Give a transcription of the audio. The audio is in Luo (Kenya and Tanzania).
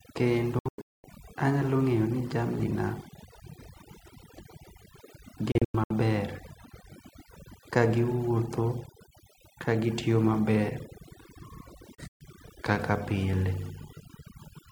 kendo anyalo ngeyo ni jamni na gin maber kagiwuotho ka gitiyo maber kaka pile.